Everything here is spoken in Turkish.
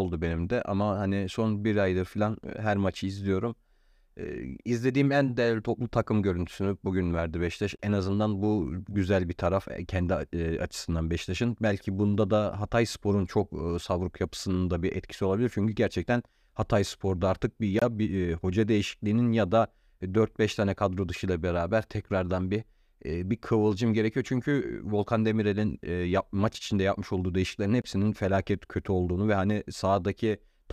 oldu benim de ama hani son bir aydır filan e, her maçı izliyorum. E, izlediğim en değerli toplu takım görüntüsünü bugün verdi Beşiktaş. En azından bu güzel bir taraf e, kendi e, açısından Beşiktaş'ın. Belki bunda da Hatay Spor'un çok e, savruk yapısının da bir etkisi olabilir. Çünkü gerçekten Hatay Spor'da artık bir ya bir e, hoca değişikliğinin ya da 4-5 e, tane kadro dışıyla beraber tekrardan bir e, bir kıvılcım gerekiyor. Çünkü Volkan Demirel'in e, yap, maç içinde yapmış olduğu değişikliklerin hepsinin felaket kötü olduğunu ve hani sahadaki